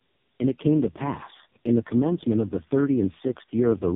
And it came to pass, in the commencement of the thirty and sixth year of the